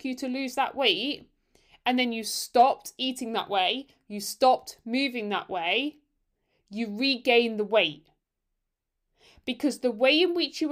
you to lose that weight, and then you stopped eating that way, you stopped moving that way, you regain the weight because the way in which you